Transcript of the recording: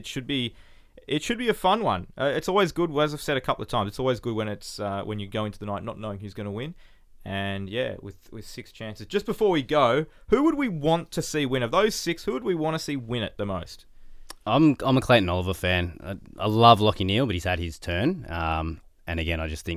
it should be it should be a fun one. Uh, it's always good, as I've said a couple of times. It's always good when it's uh, when you go into the night not knowing who's going to win, and yeah, with with six chances. Just before we go, who would we want to see win of those six? Who would we want to see win it the most? I'm I'm a Clayton Oliver fan. I, I love Lachie Neale, but he's had his turn. Um, and again, I just think